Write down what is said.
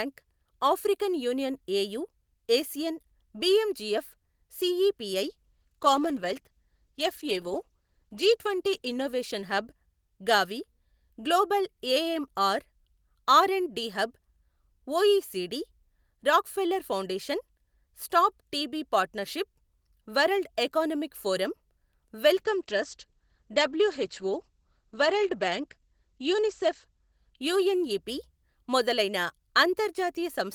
bank, African Union AU, ASEAN, BMGF, CEPI, Commonwealth, FAO, G twenty innovation hub, Gavi, global AMR R and D hub, OECD, Rockefeller Foundation, Stop TB Partnership, World Economic Forum, Wellcome Trust, WHO, World Bank, UNICEF, UNEP మొదలైన అంతర్జాతీయ